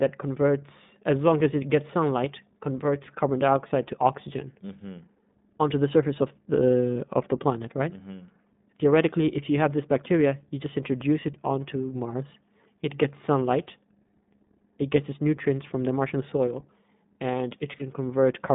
that converts as long as it gets sunlight converts carbon dioxide to oxygen mm-hmm. onto the surface of the of the planet, right? Mm-hmm. Theoretically, if you have this bacteria, you just introduce it onto Mars. It gets sunlight. It gets its nutrients from the Martian soil and it can convert carbon